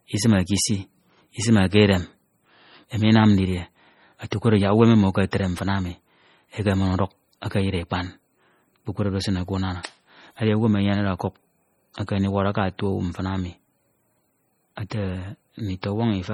isimeke isi, isimeke edem, emo inam didie otu ke oro, yak uwem emo etie mfin emi, ekemen uduk ekeyire ekpan, edi owu emi enyenede ọkuk ekeme ndiwọrọ aka otu owu mfin emi ete nditọñwọñ ifañ